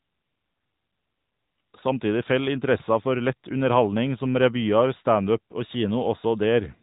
Samtidig fell interessa for lett underhaldning som revyar, stand up og kino også der.